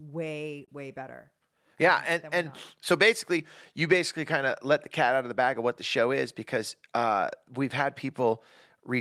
way way better yeah and and so basically you basically kind of let the cat out of the bag of what the show is because uh, we've had people reach